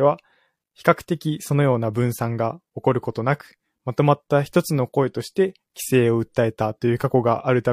は、比較的そのような分散が起こることなく、まとまった一つの声として規制を訴えたという過去があるた